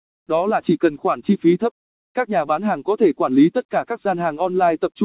đó là chỉ cần khoản chi phí thấp các nhà bán hàng có thể quản lý tất cả các gian hàng online tập